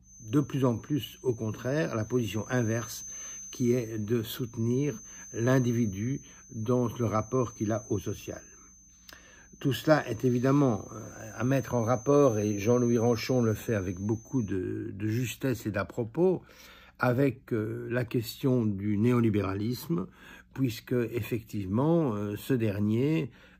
de plus en plus, au contraire, la position inverse qui est de soutenir l'individu dans le rapport qu'il a au social. Tout cela est évidemment euh, à mettre en rapport, et Jean-Louis Ranchon le fait avec beaucoup de, justesse et d'à-propos, avec euh, la question du néolibéralisme, puisque effectivement euh, ce dernier